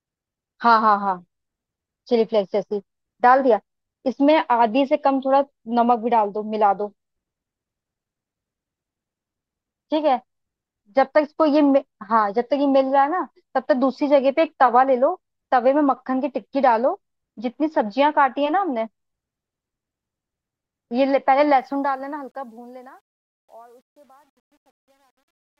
हाँ हाँ हाँ चिली फ्लेक्स जैसी डाल दिया इसमें आधी से कम थोड़ा नमक भी डाल दो मिला दो ठीक है जब तक इसको ये मि- हाँ जब तक ये मिल रहा है ना तब तक दूसरी जगह पे एक तवा ले लो तवे में मक्खन की टिक्की डालो जितनी सब्जियां काटी है ना हमने ये ले, पहले लहसुन डाल लेना हल्का भून लेना और उसके बाद जितनी सब्जियां डाली ना इनको